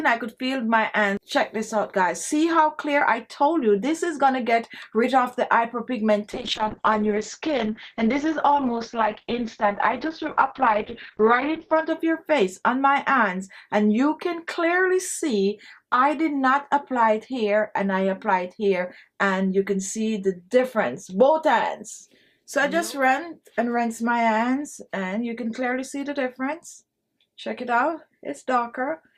I could feel my hands. Check this out guys. See how clear I told you this is going to get rid of the hyperpigmentation on your skin and this is almost like instant. I just applied right in front of your face on my hands and you can clearly see I did not apply it here and I applied here and you can see the difference both hands so I just mm-hmm. ran and rinsed my hands and you can clearly see the difference check it out it's darker